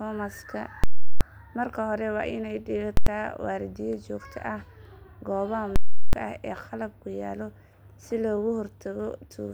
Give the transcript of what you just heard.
ka ah ,marka hori wa Ina dayada wardiyaa jokta aah koobaha ka ee qalab kuyaloh si logu hortagoh